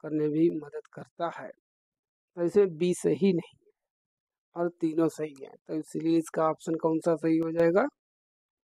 करने में मदद करता है तो इसमें बी सही नहीं और तीनों सही है तो इसलिए इसका ऑप्शन कौन सा सही हो जाएगा